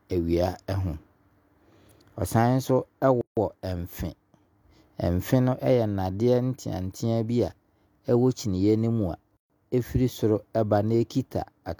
awia ɛho. Ɔsane nso ɛwɔ ɛmfin. Ɛmfin no ɛyɛ nandeɛ ntiatia bi a ɛwɔ kyinieɛ no mu a ɛfiri soro ɛba na ɛkita